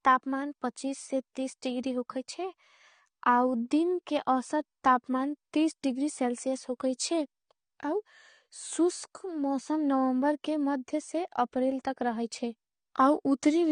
तापमान डिग्री। होगयच्छे आउ दिन के असत तापमान डिग्री सेलसियस। होगयच्छे आउ सुस्क मौसम नौमबर के मद्धे से अपरेल तक। रहाईच्छे आउ उतरी